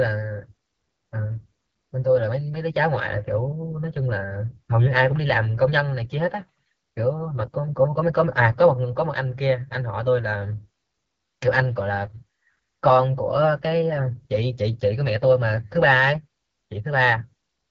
là ờ, bên tôi là mấy mấy đứa cháu ngoại là kiểu nói chung là hầu như ai cũng đi làm công nhân này kia hết á kiểu mà có có có mấy có à có một có một anh kia anh họ tôi là kiểu anh gọi là con của cái ờ, chị chị chị của mẹ tôi mà thứ ba ấy chị thứ ba